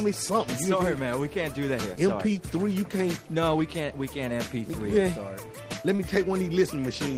me? Something. You, sorry, man, we can't do that here. MP3, sorry. you can't. No, we can't. We can't MP3. Yeah. Sorry. Let me take one of these listening machines